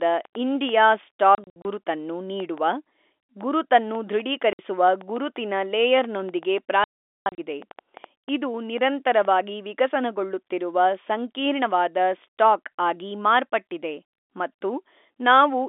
India stack ಗುರುತನ್ನು ನೀಡುವ, ಗುರುತನ್ನು ದೃಢೀಕರಿಸುವ ಗುರುತಿನ ಲೇಯರ್ನೊಂದಿಗೆ ಪ್ರಾರಂಭವಾಗಿದೆ, ಇದು ನಿರಂತರವಾಗಿ ವಿಕಸನಗೊಳ್ಳುತ್ತಿರುವ ಸಂಕೀರ್ಣವಾದ ಸ್ಟಾಕ್ ಆಗಿ ಮಾರ್ಪಟ್ಟಿದೆ ಮತ್ತು ನಾವು